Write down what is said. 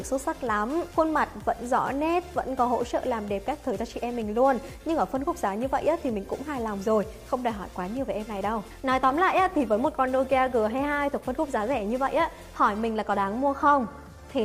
xuất sắc lắm, khuôn mặt vẫn rõ nét, vẫn có hỗ trợ làm đẹp các thứ cho chị em mình luôn. Nhưng ở phân khúc giá như vậy á, thì mình cũng hài lòng rồi, không đòi hỏi quá nhiều về em này đâu. Nói tóm lại thì với một con Nokia G22 thuộc phân khúc giá rẻ như vậy hỏi mình là có đáng mua không? Thì